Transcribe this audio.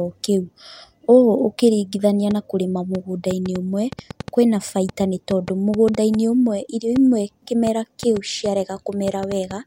ro kĩu. ũũ ũkĩringithania na kũrĩma mũgũndainĩ ũmwe, kwĩna baita nĩ tondũ mũgũndainĩ ũmwe irio imwe kĩmera kĩu ciarega kũmera wega,